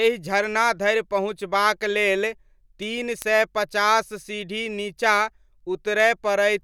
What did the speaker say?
एहि झरना धरि पहुँचबाक लेल तीन सय पचास सीढ़ी नीचाँ उतरय पड़ैत